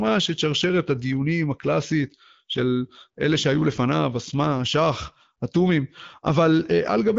ממש את שרשרת הדיונים הקלאסית של אלה שהיו לפניו, אסמה, שח, אטומים, אבל אה, על גבי